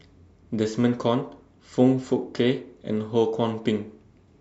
Desmond Kon Foong Fook Kay and Ho Kwon Ping